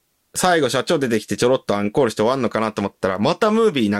最後社長出てきてちょろっとアンコールして終わんのかなと思ったら、またムービー